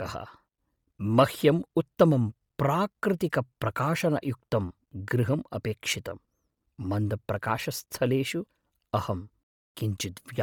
मह्यम् उत्तमं प्राकृतिकप्रकाशणयुक्तं गृहम् अपेक्षितम्, मन्दप्रकाशस्थलेषु अहं किञ्चिद्